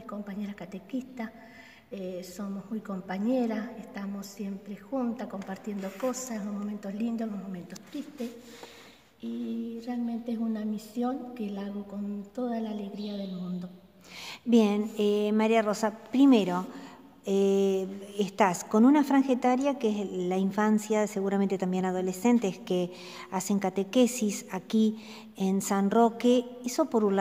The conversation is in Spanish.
compañeras catequistas, eh, somos muy compañeras, estamos siempre juntas compartiendo cosas, los momentos lindos, los momentos tristes. Y realmente es una misión que la hago con toda la alegría del mundo. Bien, eh, María Rosa, primero, eh, estás con una franja que es la infancia, seguramente también adolescentes que hacen catequesis aquí en San Roque. Eso por un